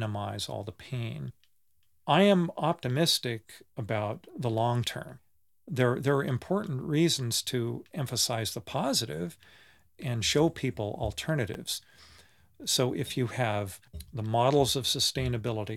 minimize all the pain. I am optimistic about the long term there, there are important reasons to emphasize the positive and show people alternatives. So, if you have the models of sustainability,